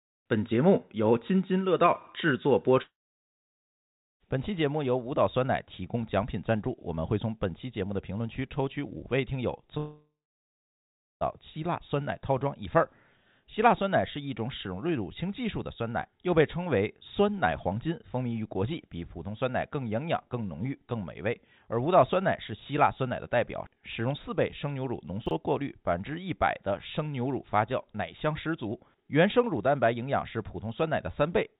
本节目由津津乐道制作播本期节目由舞蹈酸奶提供奖品赞助，我们会从本期节目的评论区抽取五位听友，赠蹈希腊酸奶套装一份儿。希腊酸奶是一种使用瑞乳清技术的酸奶，又被称为酸奶黄金，风靡于国际，比普通酸奶更营养、更浓郁、更美味。而舞蹈酸奶是希腊酸奶的代表，使用四倍生牛乳浓缩过滤，百分之一百的生牛乳发酵，奶香十足。原生乳蛋白营养是普通酸奶的三倍，